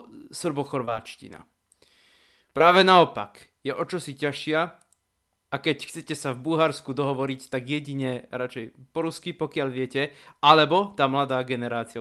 srbochorváčtina. Práve naopak, je o čosi ťažšia a keď chcete sa v Bulharsku dohovoriť, tak jedine radšej po rusky, pokiaľ viete, alebo tá mladá generácia